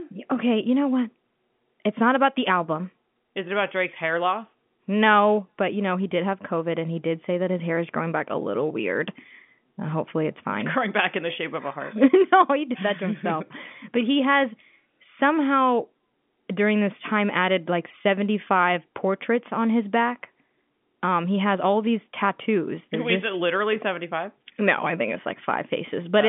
Okay, you know what? It's not about the album. Is it about Drake's hair loss? No, but you know, he did have COVID and he did say that his hair is growing back a little weird. Uh, hopefully, it's fine. It's growing back in the shape of a heart. no, he did that to himself. but he has somehow during this time added like 75 portraits on his back. Um, he has all these tattoos. Wait, just, is it literally 75? No, I think it's like five faces, but oh.